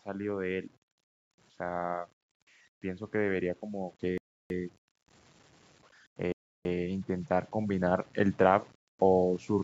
salido de él. O sea, pienso que debería como que eh, intentar combinar el trap o sus